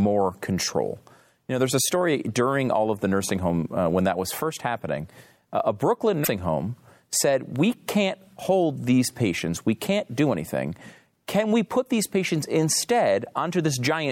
more control. You know, there's a story during all of the nursing home uh, when that was first happening. Uh, a Brooklyn nursing home said, "We can't hold these patients. We can't do anything." Can we put these patients instead onto this giant